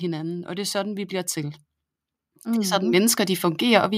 hinanden, og det er sådan, vi bliver til. Mm. Det er sådan, mm. mennesker de fungerer, og vi